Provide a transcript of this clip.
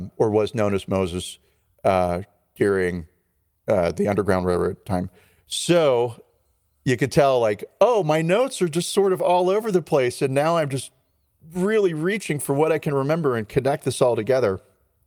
or was known as Moses uh, during uh, the Underground Railroad time. So you could tell like oh my notes are just sort of all over the place and now i'm just really reaching for what i can remember and connect this all together